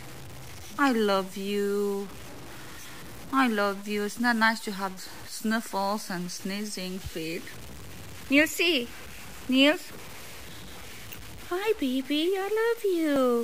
I love you. I love you. It's not nice to have sniffles and sneezing feet. Niels, see? Niels? Hi, baby. I love you.